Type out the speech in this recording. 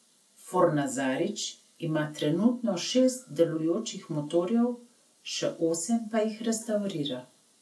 Fornazarič ima trenutno šest delujočih motorjev, še osem pa jih restavrira.